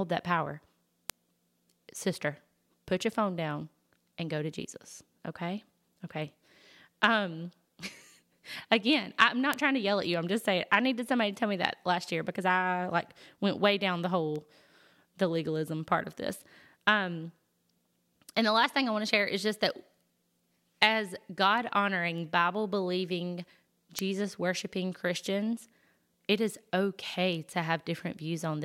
that power. Sister, put your phone down and go to Jesus. Okay? Okay. Um again, I'm not trying to yell at you. I'm just saying I needed somebody to tell me that last year because I like went way down the whole the legalism part of this. Um and the last thing I want to share is just that as God honoring, Bible believing, Jesus worshiping Christians, it is okay to have different views on